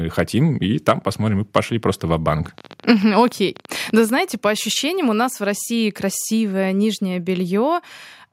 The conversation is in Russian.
хотим, и там посмотрим. Мы пошли просто в банк Окей. Okay. Да знаете, по ощущениям у нас в России красивое нижнее белье,